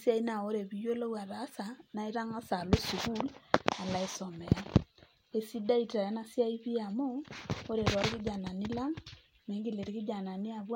siai naa ore peyie iyiolou ataasa naa itang'asa alo sukuul alo aisomea. Kesidai taa ena siai pii amu ore too kijanani lang' miigil ilkijanani aapuo